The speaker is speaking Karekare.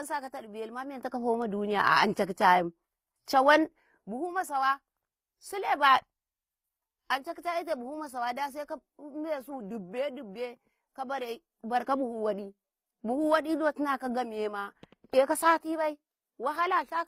sakau tadu beluma mentaka fauma duniya a anca kica'an cawan buhu ma sawa sile ba anca kaicayan buhuma sawa sai ka mesu dibbai-dibbai ka bare barka buhu waɗi, buhu waɗi do tinaka gamyema eka satibai wahalasha